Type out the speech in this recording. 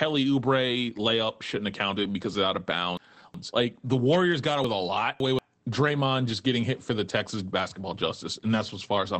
Kelly Oubre layup shouldn't have counted because it's out of bounds. Like the Warriors got away with a lot. Draymond just getting hit for the Texas basketball justice, and that's as far as I'm